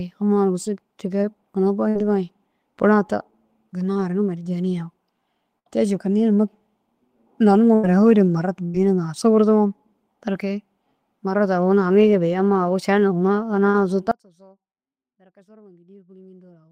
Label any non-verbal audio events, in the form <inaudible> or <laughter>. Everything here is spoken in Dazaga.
ye amma unu gisu tekee unu boyindiga, pulã te ginna haranuma de jeeniĩ agu. Te ši <unintelligible> hôide huma marat buyinigi, suburdumoo. Tere kee, marat agu unu haŋiĩge bêi, amma agu šen, unaa unaa zunda